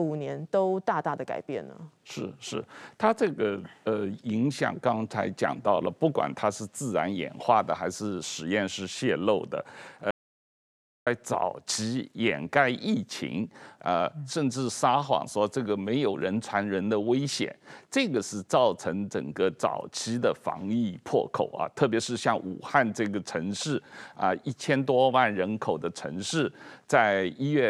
五年都大大的改变了。是是，它这个呃影响刚才讲到了，不管它是自然演化的还是实验室泄露的，呃，在早期掩盖疫情，啊，甚至撒谎说这个没有人传人的危险，这个是造成整个早期的防疫破口啊，特别是像武汉这个城市啊，一千多万人口的城市，在一